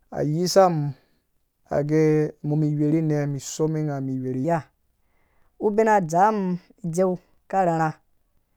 ayisa mum agee mum wurine mu some mum wuriya ubina adzaa mu dzeu ka rharha